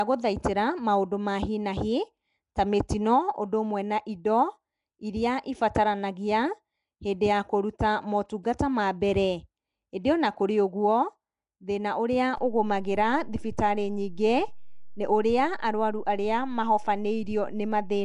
gũthaitĩra maũndũ ma hi na hi ta mĩtino, ũndũ ũmwe na indo iria ibataranagia hĩndĩ ya kũruta motungata ma mbere. Ĩndĩ ona kũrĩ ũgwo, thĩna ũrĩa ũgũmagĩra thibitarĩ nyingĩ, nĩ ũrĩa arwaru arĩa mahobanĩrio nĩ mathĩna